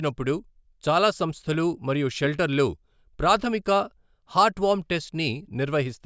వచ్చినప్పుడు చాలా సంస్థలు మరియు షెల్టర్లు ప్రాథమిక హార్ట్వార్మ్ టెస్ట్ని నిర్వహిస్తాయి.